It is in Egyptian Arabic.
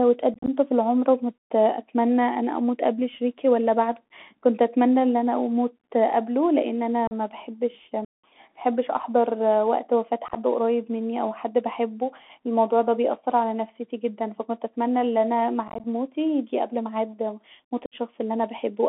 لو اتقدمت في العمر اتمني ان انا اموت قبل شريكي ولا بعده كنت اتمني أن انا اموت قبله لان انا مبحبش اخضر وقت وفاه حد بحبه أو حد قريب مني لأن الموضوع ده بيأثر عليا جدا ف كنت اتمني ان انا معاد موتي يجي قبل معاد موت الشخص الي انا بحبه أو